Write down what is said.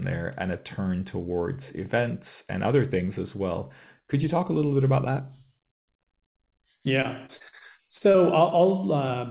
there and a turn towards events and other things as well. Could you talk a little bit about that? Yeah. So I'll, I'll um,